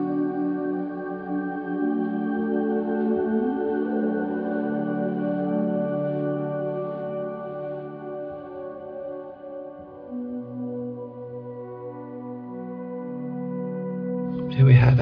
So we have